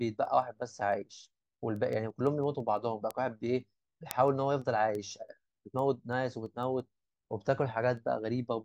بيتبقى واحد بس عايش والباقي يعني كلهم بيموتوا بعضهم بقى كل واحد بايه بيحاول ان هو يفضل عايش بتموت ناس وبتموت وبتاكل حاجات بقى غريبه